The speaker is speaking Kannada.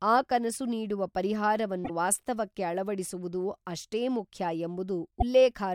ಆ ಕನಸು ನೀಡುವ ಪರಿಹಾರವನ್ನು ವಾಸ್ತವಕ್ಕೆ ಅಳವಡಿಸುವುದು ಅಷ್ಟೇ ಮುಖ್ಯ ಎಂಬುದು ಉಲ್ಲೇಖಾರ್ಹ